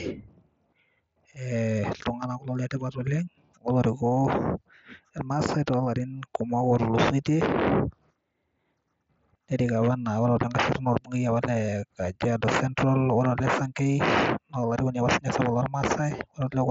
Iltung'ana kulo le tipat oleng' otoriko ilmaasai toolarin kumok oleng' otulisoitie. Nerik apa naa Olenkaseri naa olbungei apalee Kajiado Central, orer Ole Sankei naa olarikoni apa sapuk loomaasai, ore Oe